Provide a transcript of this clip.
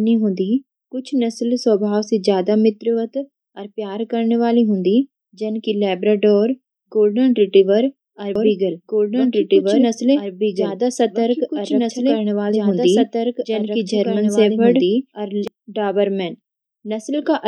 नी होदी। कुछ नस्लें स्वभाव से ज़्यादा मित्रवत अर प्यार करने वाली होदी, जन कि लैब्राडोर, गोल्डन रिट्रीवर, अर बीगल वखी, कुछ नस्लें ज़्यादा सतर्क अर रक्षा करने वाली होदी, जन कि जर्मन शेफर्ड अर डॉबरमैन।